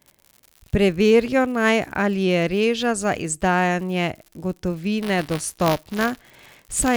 Preverijo naj, ali je reža za izdajanje gotovine dostopna, saj